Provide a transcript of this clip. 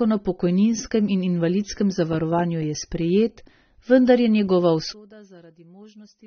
o pokojninskem in invalidskem zavarovanju je sprejet, vendar je njegova usoda zaradi možnosti